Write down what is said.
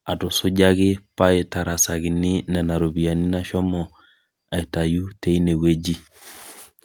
atusujaki paaitarasakini, nena ropiyiani nasho aitayu tineweji.